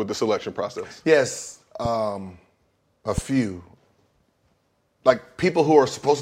the selection process? Yes, um, a few. Like people who are supposed